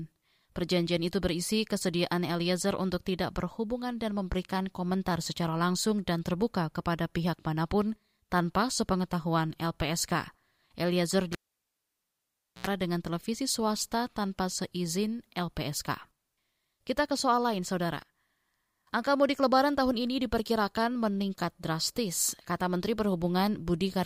Perjanjian itu berisi kesediaan Eliezer untuk tidak berhubungan dan memberikan komentar secara langsung dan terbuka kepada pihak manapun tanpa sepengetahuan LPSK. Eliezer dengan televisi swasta tanpa seizin LPSK. Kita ke soal lain, saudara. Angka mudik lebaran tahun ini diperkirakan meningkat drastis. Kata Menteri Perhubungan Budi Karya